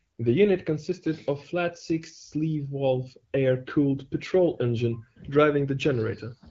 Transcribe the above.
The unit consisted of a flat-six sleeve-valve air-cooled petrol engine driving the generator.